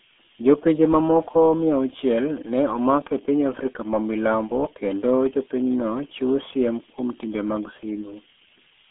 Jo pinje mamoko 600 ne omak e piny Africa mamilambo, kendo jo pinyno chiwo siem kuom timbe mag sigu